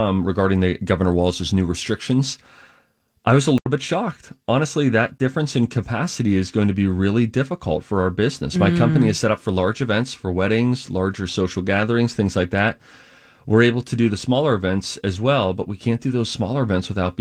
regarding the Governor Walz's new restrictions. I was a little bit shocked. Honestly, that difference in capacity is going to be really difficult for our business. My mm. company is set up for large events, for weddings, larger social gatherings, things like that. We're able to do the smaller events as well, but we can't do those smaller events without